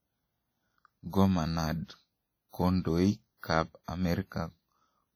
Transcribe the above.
Gomanad kondoik ab Amerika